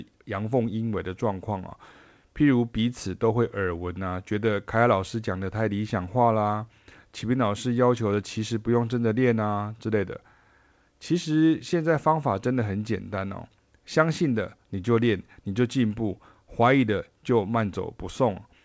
阳奉阴违的状况啊，譬如彼此都会耳闻啊，觉得凯亚老师讲的太理想化啦。启明老师要求的，其实不用真的练啊之类的。其实现在方法真的很简单哦，相信的你就练，你就进步；怀疑的就慢走不送。